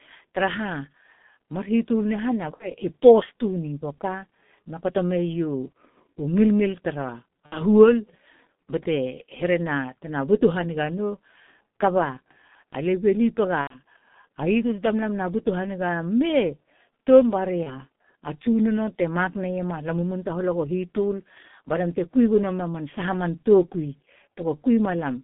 taraha mar hitol ni han, alöe i pos tunei, boka, kato mei u ngilngil tara huol bete herena tena butu haniga nou kaba lie bilipega a hitol tamlam na butu haniga mei toum barea tsunono te mak neiema alam u moun tahol ego hitol balam te kui gono mem a man saha man toukui tego kui malam.